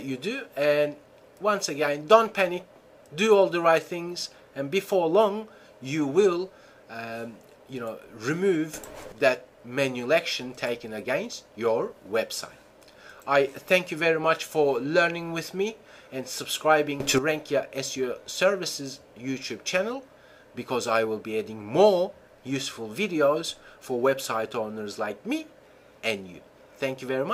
you do and once again don't panic do all the right things and before long you will um, you know, remove that manual action taken against your website. I thank you very much for learning with me and subscribing to RankYa SEO Services YouTube channel because I will be adding more useful videos for website owners like me and you. Thank you very